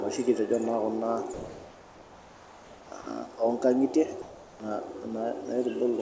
,nashi kitejon naa kuna oonkangitie, naitibitu